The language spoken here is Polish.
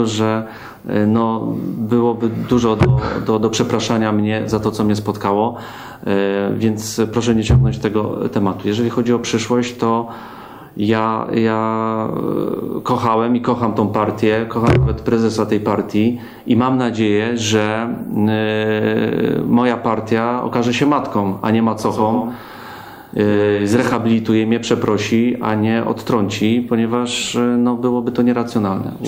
że e, no, byłoby dużo do, do, do przepraszania mnie za to, co mnie spotkało, e, więc proszę nie ciągnąć tego tematu. Jeżeli chodzi o przyszłość, to ja, ja e, kochałem i kocham tą partię, kocham nawet prezesa tej partii i mam nadzieję, że moja partia okaże się matką, a nie macochą Y, zrehabilituje mnie, przeprosi, a nie odtrąci, ponieważ y, no, byłoby to nieracjonalne.